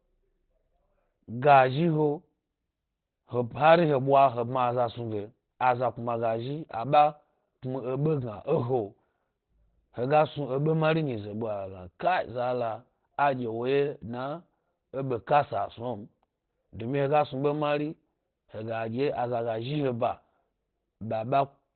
ga zhi he hari he ɓwa he bma aza snuge. Aza kuma ga zhi ɓa-ɓa pmi eɓe na e he. He ga snu he ɓe mari nyize ɓe, a ga gna za lo aɗye wo wye dna e ebe kasa snu m. domi he ga snu ɓe mari, he gaɗye za ga zhi he ba ɓa-ɓa